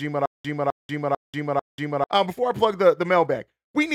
uh, before I plug the, the mailbag, we need